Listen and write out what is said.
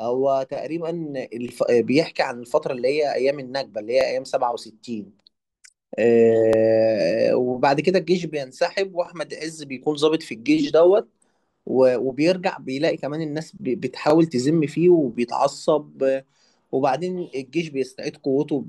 هو تقريبا الف... بيحكي عن الفترة اللي هي أيام النكبة اللي هي أيام 67 آه، وبعد كده الجيش بينسحب واحمد عز بيكون ضابط في الجيش دوت و- وبيرجع بيلاقي كمان الناس ب- بتحاول تذم فيه وبيتعصب آه، وبعدين الجيش بيستعيد قوته